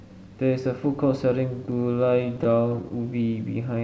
there is a food court selling Gulai Daun Ubi behind